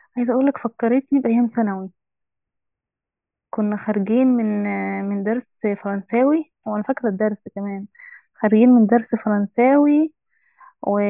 عايزة اقولك فكرتني بايام ثانوي كنا خارجين من آه، من درس فرنساوي وانا فاكرة الدرس كمان خارجين من درس فرنساوي